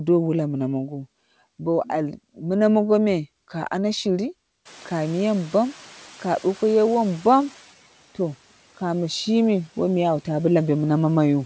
do wula mina mongo, bon al mina mongo me ka ara shuri. Ka miya mi bam, ka duko ye wom bam. to kamo shimi woi miya au ta bo lambe mima mamaiu.